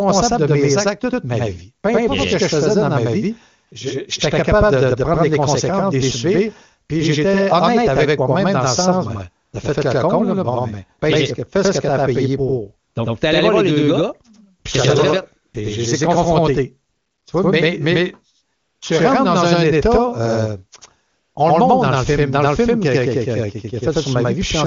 responsable de mes actes toute ma vie. Peu importe ce que je faisais dans ma vie, j'étais capable de, de prendre les conséquences, de les subir. Puis j'étais honnête avec moi-même dans le sens, ben, t'as fait le con, là, bon, ben, paye ce que, fais ce que t'as payé pour. Donc, t'es allé voir les deux gars, puis je les ai confrontés. Tu vois, mais, mais tu rentres dans un état. Euh, on le montre dans le film. Dans le film qui a, a, fait sur ma vie, puis je